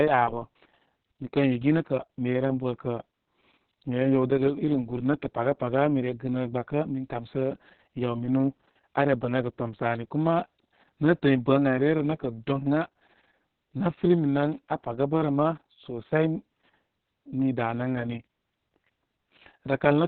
aa abə. Mi kə yilgi nə kə', mi re ren bəkə', mire ren yedəgə irim gūr netə' paga pa mi re gɨnəgə gbakə' min kamsə yaw minu are bə nə gə tomsə' ani. Kuma netətə mi bə ən ari ryə rə nə' kə' doŋa na firi mi nan apagə bə' rə mā. sosai, ni danə ən ani, rəkal nə'